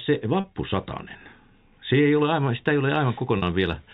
se Satanen? Se ei ole aivan, sitä ei ole aivan kokonaan vielä,